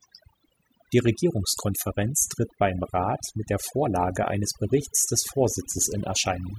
Die Regierungskonferenz tritt beim Rat mit der Vorlage eines Berichts des Vorsitzes in Erscheinung.